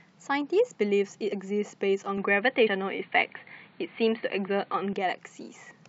scientists believe it exists based on gravitational effects it seems to exert on galaxies